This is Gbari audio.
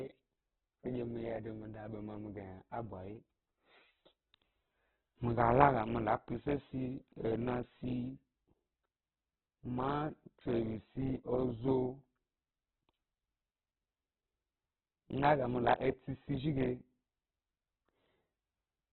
fenɗye mi ʻya de mi ʻda aɓe ma mi ge yna a bwawye, mi ga laga mi la pise si, ena si, ma chewyi si, ezo, mi laga mi la etsi si zhi ge